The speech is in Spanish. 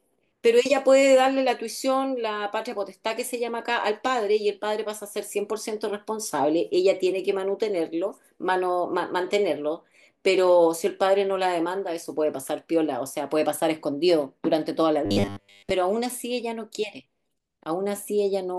pero ella puede darle la tuición, la patria potestad que se llama acá, al padre y el padre pasa a ser 100% responsable. Ella tiene que manutenerlo, mano- ma- mantenerlo, pero si el padre no la demanda, eso puede pasar piola, o sea, puede pasar escondido durante toda la vida, pero aún así ella no quiere, aún así ella no,